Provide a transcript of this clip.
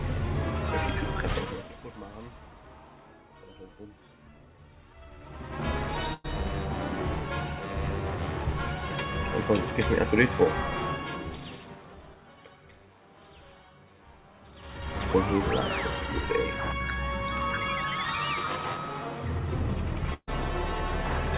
Das viel zu fressen, wenn wir das kaputt machen. Aber schon halt Grund. because we think that's what it's for. It's for his last